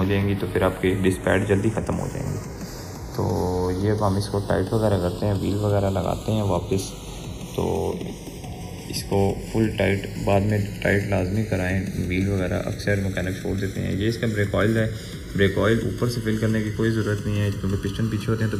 हो जाएंगी तो फिर आपके डिस्पैड जल्दी ख़त्म हो जाएंगे तो तो ये अब हम इसको टाइट वगैरह करते हैं व्हील वगैरह लगाते हैं वापस तो इसको फुल टाइट बाद में टाइट लाजमी कराएं व्हील वगैरह अक्सर मकैनिक छोड़ देते हैं ये इसका ब्रेक ऑयल है ब्रेक ऑयल ऊपर से फिल करने की कोई ज़रूरत नहीं है क्योंकि पिस्टन पीछे होते हैं तो